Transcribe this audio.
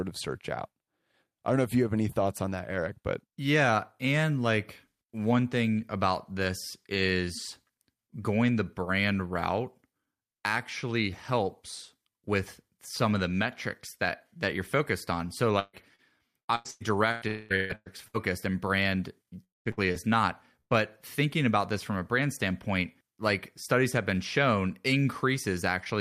of search out. I don't know if you have any thoughts on that, Eric, but yeah. And like one thing about this is going the brand route actually helps with some of the metrics that that you're focused on. So like obviously direct very metrics focused and brand typically is not, but thinking about this from a brand standpoint, like studies have been shown increases actually